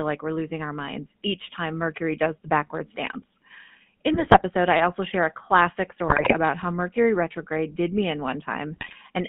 like we're losing our minds each time Mercury does the backwards dance. In this episode, I also share a classic story about how Mercury retrograde did me in one time and